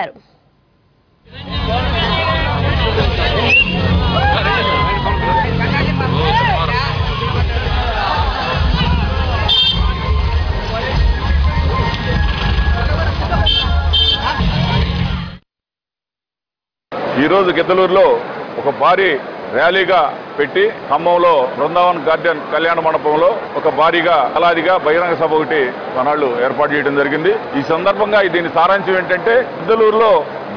ఈరోజు గిద్దలూరులో ఒక భారీ ర్యాలీగా పెట్టి ఖమ్మంలో బృందావన్ గార్డెన్ కళ్యాణ మండపంలో ఒక భారీగా అలాదిగా బహిరంగ సభ ఒకటి మనాళ్ళు ఏర్పాటు చేయడం జరిగింది ఈ సందర్భంగా దీని సారాంశం ఏంటంటే గిద్దలూరులో